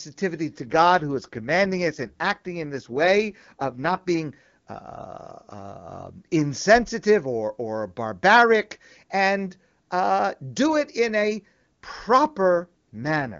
sensitivity to God who is commanding us and acting in this way of not being uh, uh, insensitive or, or barbaric and uh, do it in a proper manner.